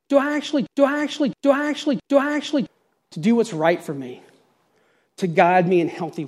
to do what's right for me, to guide me in healthy